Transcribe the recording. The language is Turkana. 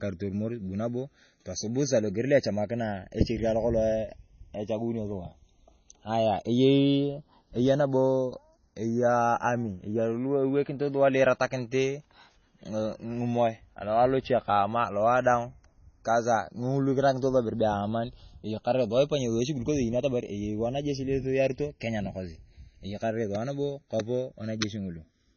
ng’ikaar torumor, buu naboo loger lo echamakinae echeria lo kolong echagunio sua. Ayaa eyei yaa nabo eyaa ami, eyaa lu kiwokinito sua lu iratakiniti ng'imor alowae aloche kamaa alowae daang ng’ulu kinakinit ma ibere bee amaan, eyakare sua eyenio sua atamari eyaa wajeshii lu usuyaritoo kenya nakosi. Eyakare sua nabo kopoo wajeshi ng'ulu.